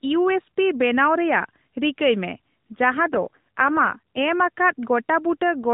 USP ᱵᱮᱱᱟᱣ ᱨᱮᱭᱟᱜ ᱨᱤᱠᱟᱹᱭ ᱢᱮ ᱡᱟᱦᱟᱸ ᱫᱚ ᱟᱢᱟᱜ ᱮᱢ ᱟᱠᱟᱫ ᱜᱚᱴᱟ ᱵᱩᱴᱟᱹ